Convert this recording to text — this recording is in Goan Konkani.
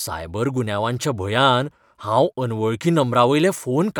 सायबर गुन्यांवाच्या भंयान हांव अनवळखी नंबरांवयले फोन